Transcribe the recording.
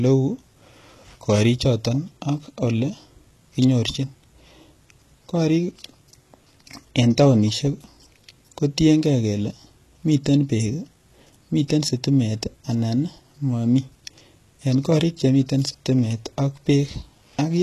uu korichoton ak ole kinyorchin korik en taonishek kotiengei kele miten beek miten sitimet anan momii en korik chemiten sitimet ak beek ak kit